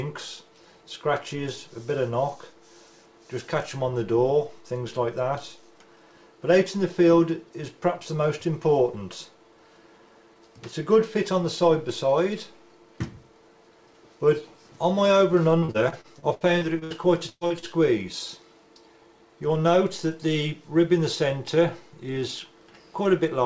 dinks, scratches, a bit of knock. Just catch them on the door, things like that. But out in the field is perhaps the most important. It's a good fit on the side by side, but on my over and under I found that it was quite a tight squeeze. You'll note that the rib in the centre is quite a bit